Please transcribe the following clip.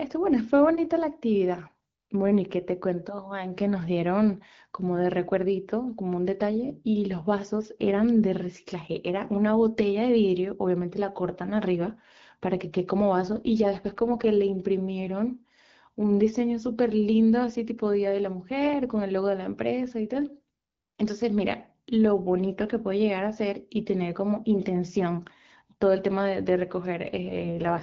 esto. Bueno, fue bonita la actividad. Bueno, y qué te cuento, Juan, que nos dieron como de recuerdito, como un detalle, y los vasos eran de reciclaje. Era una botella de vidrio, obviamente la cortan arriba para que quede como vaso, y ya después como que le imprimieron un diseño súper lindo, así tipo Día de la Mujer, con el logo de la empresa y tal. Entonces, mira, lo bonito que puede llegar a ser y tener como intención todo el tema de, de recoger eh, la